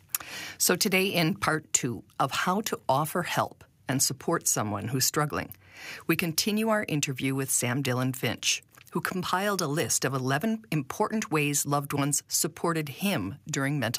So, today in part two of how to offer help and support someone who's struggling, we continue our interview with Sam Dylan Finch, who compiled a list of 11 important ways loved ones supported him during mental